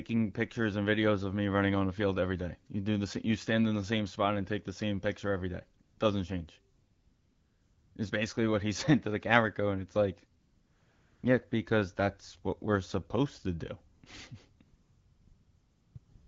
taking pictures and videos of me running on the field every day? You do the you stand in the same spot and take the same picture every day. It doesn't change." Is basically what he said to the camera crew, and it's like, yeah, because that's what we're supposed to do.